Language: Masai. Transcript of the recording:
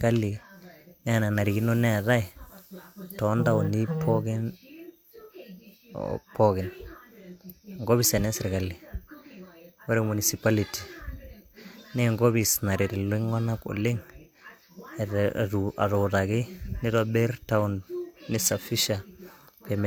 sirkali naa enanarikino neetae toontaoni pookin . Enkopis ena e sirkali. Ore municipality naa enkopis naret iltunganak oleng atuutaki , nitobir, town ,nisafisha ,